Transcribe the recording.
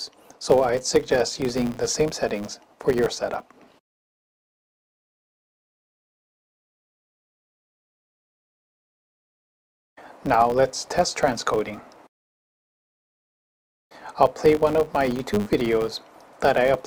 so I'd suggest using the same settings for your setup. Now let's test transcoding. I'll play one of my YouTube videos that I